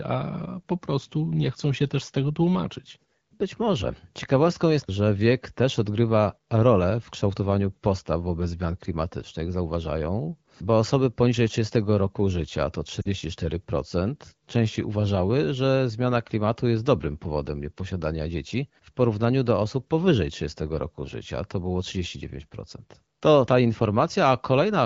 a po prostu nie chcą się też z tego tłumaczyć. Być może. Ciekawostką jest, że wiek też odgrywa rolę w kształtowaniu postaw wobec zmian klimatycznych, zauważają, bo osoby poniżej 30 roku życia, to 34%, częściej uważały, że zmiana klimatu jest dobrym powodem nieposiadania dzieci w porównaniu do osób powyżej 30 roku życia, to było 39%. To ta informacja, a kolejna,